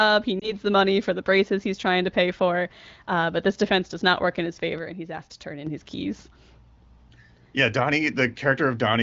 job. He needs the money for the braces he's trying to pay for. Uh, but this defense does not work in his favor and he's asked to turn in his keys. Yeah, Donnie, the character of Donnie